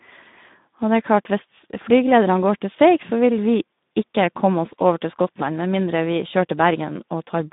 Og det er klart, hvis flygelederne går til streik, så vil vi ikke komme oss over til Skottland med mindre vi kjører til Bergen og tar